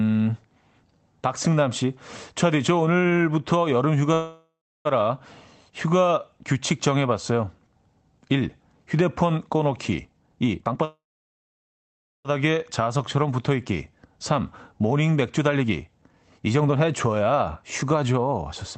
박승남 씨. 차디, 저 오늘부터 여름 휴가라 휴가 규칙 정해봤어요. 1. 휴대폰 꺼놓기. 2. 방바닥에 자석처럼 붙어있기. 3. 모닝 맥주 달리기. 이 정도는 해줘야 휴가죠. 하셨습니다.